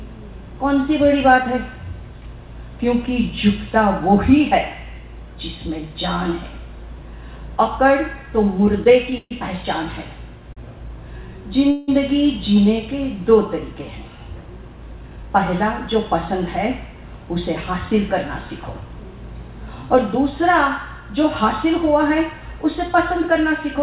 कौन सी बड़ी बात है क्योंकि झुकता वो ही है जिसमें जान है अकड़ तो मुर्दे की पहचान है जिंदगी जीने के दो तरीके हैं पहला जो पसंद है उसे हासिल करना सीखो और दूसरा जो हासिल हुआ है उसे पसंद करना सीखो